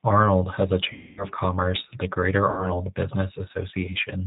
Arnold has a chamber of commerce, the Greater Arnold Business Association.